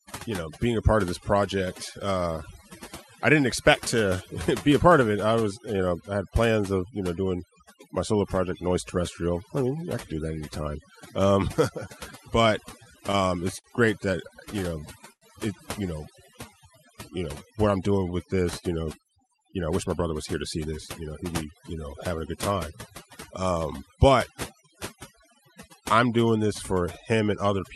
you know, being a part of this project, uh, I didn't expect to be a part of it. I was, you know, I had plans of, you know, doing my solo project, Noise Terrestrial. I mean, I could do that anytime. Um, but um, it's great that you know, it's you know, you know what I'm doing with this. You know, you know, I wish my brother was here to see this. You know, he'd be you know having a good time. Um, but I'm doing this for him and other